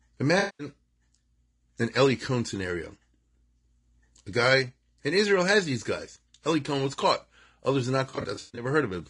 Imagine an Eli Cohen scenario. A guy, and Israel has these guys. Eli Cohen was caught. Others are not caught. That's why you never heard of him.